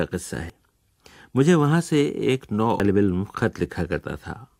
किस्सा है मुझे वहाँ से एक नौ तालब इम ख़त लिखा करता था